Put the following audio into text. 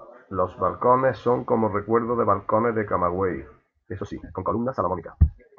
Los balcones son como recuerdo de balcones de Camagüey, eso sí, con columnas salomónicas.